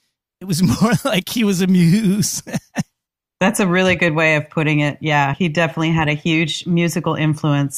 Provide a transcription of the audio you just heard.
it was more like he was a muse. That's a really good way of putting it. Yeah, he definitely had a huge musical influence